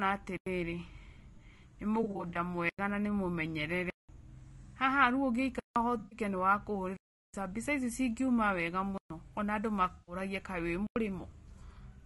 atĩrĩrĩ ,nĩ mũgũnda mwega na niĩmũmenyerere, haha rĩu ũngĩikara na ũtwĩke wa kũhũrĩra mbica ici cingiuma wega mũno, ona andũ makũragie kaĩ wĩ mũrĩmo?.